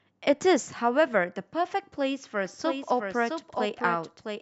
it is however the perfect place for a soap opera to play out